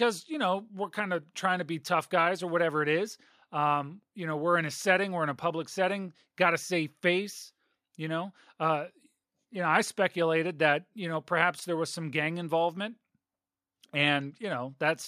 because, you know, we're kind of trying to be tough guys or whatever it is, um, you know, we're in a setting, we're in a public setting, got a safe face. You know, uh, you know, I speculated that you know perhaps there was some gang involvement, and you know that